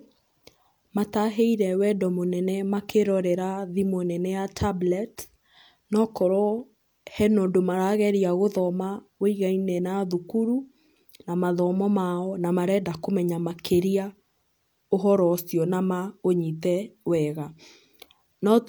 matahĩire wendo mũnene makĩrorera thimũ nene ya tablet na okorwo hena ũndũ marageria gũthoma wĩgaine na thukuru na mathomo mao na marenda kũmenya makĩria ũhoro ũcio na maũnyite wega.